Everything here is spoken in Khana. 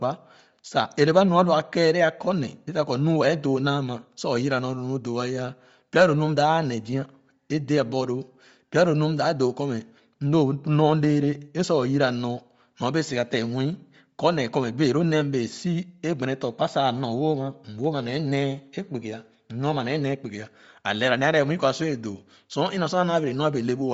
kpa sa ɛrɛ ba nu alo a kɛɛrɛ a kɔ ne kɔ nu wɛɛ doo naa ma sa o yira nor lo nu doo a yah pya lo num da ne zia e-dee aborhoo pya hoo nu da doo ko mɛ lo nar lɛɛlɛ e sa o yira nyor nor ber soga te muii kɔ mce kɔ bee lo nee bee su dbane tɔ kpa sa nor wo ama mɛ no ama mce nee kpugi m nu ama nor nee kpugi a lɛɛra nee a le nuwui kɔa sobwɛɛ duo sor ina sor a naa bee le bu